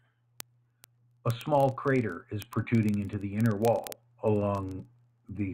A small crater is protruding into the inner wall along the